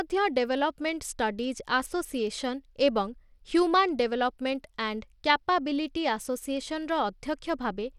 ମଧ୍ୟ development studies association ଏବଂ human development and capability ଆସୋସିଏସନ୍‌ର ଅଧ୍ୟକ୍ଷ ଭାବେ